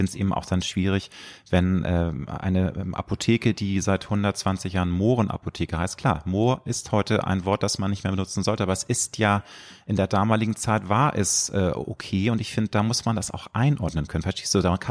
finde es eben auch dann schwierig, wenn äh, eine ähm, Apotheke, die seit 120 Jahren Mohrenapotheke heißt. Klar, Mohr ist heute ein Wort, das man nicht mehr benutzen sollte, aber es ist ja in der damaligen Zeit war es äh, okay. Und ich finde, da muss man das auch einordnen können. Verstehst du? Da kann